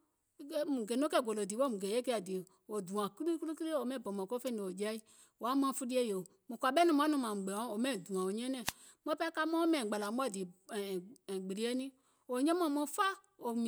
gè nɔŋ gòlò dìì wèè muŋ gè yɛ̀kɛɛ̀ dìì wò dùȧŋ wò ɓɛìŋ bɔ̀mɔ̀ŋ fènòo wò jɛi wò yaȧùm maȧŋ fulie yò, mùŋ kɔ̀ȧ ɓɛìŋ nɔŋ mùŋ woȧ nɔŋ mȧȧŋ muŋ gbɛ̀ɛ̀uŋ wò ɓɛìŋ dùȧŋ wò nyɛɛnɛ̀ŋ, maŋ ɓɛɛ ka mauŋ mɛ̀ɛ̀ŋ gbȧlȧ mɔ̀ɛ̀ dìì gbilie niŋ, wò yɛmɛ̀ùm nɔŋ fa wò